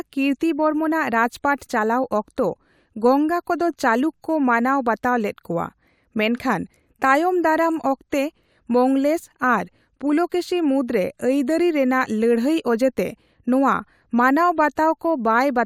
ᱠᱤᱨᱛᱤ ᱵᱚᱨᱢᱚᱱᱟᱜ ᱨᱟᱡᱯᱟᱴ ᱪᱟᱞᱟᱣ ᱚᱠᱛᱚ ᱜᱚᱝᱜᱟ ᱠᱚᱫᱚ ᱪᱟᱞᱩᱠᱚ ᱠᱚ ᱢᱟᱱᱟᱣ ᱵᱟᱛᱟᱣ ᱞᱮᱫ ᱠᱚᱣᱟ, ᱢᱮᱱᱠᱷᱟᱱ ᱛᱟᱭᱚᱢᱫᱟᱨᱟᱢ ᱚᱠᱛᱮ ᱢᱚᱝᱜᱚᱞᱮᱥᱚ ᱟᱨ ᱯᱩᱞᱩᱠᱮᱥᱤ ᱢᱩᱫᱨᱮ ᱟᱹᱭᱫᱟᱹᱨᱤ ᱨᱮᱱᱟᱜ ᱞᱟᱹᱲᱦᱟᱹᱭ ᱚᱡᱮᱛᱮ ᱱᱚᱣᱟ ᱢᱟᱱᱟᱣᱵᱟᱛᱟᱣ ᱠᱚ ᱵᱟᱭ